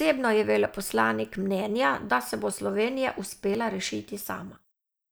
Osebno je veleposlanik mnenja, da se bo Slovenija uspela rešiti sama.